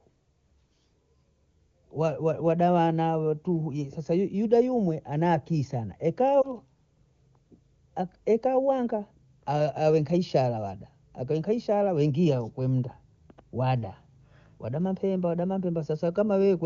wada wana wetuhu, sasa yuda yumwe ana akii sana ekahu, ekahu henga, enka ishara wada, aka enka ishara wada ingia hunkwenda wada, wada mapemba wada mapemba sawasawa kama wewe